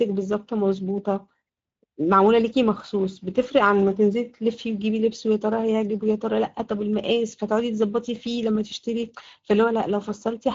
بالظبط مظبوطه معمولة ليكي مخصوص بتفرق عن ما تنزلي تلفي وتجيبي لبس ويا ترى هيعجب ويا ترى لأ طب المقاس فتقعدي تظبطي فيه لما تشتري فاللي هو لأ لو فصلتي